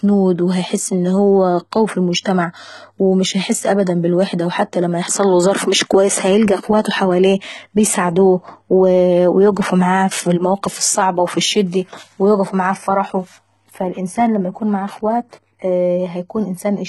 مسنود و بيحس ان هو قوي في المجتمع ومش بيحس ابدا بالوحدة، حتى لما يحصله موقف مش كويس هيلقى اخواته حواليه عيساعدوه، ويوقفوا معاه في وقت الشدي، ويوقفوا معاه في فرحه فالانسان لما يكون معاه اخوات هيكون انسان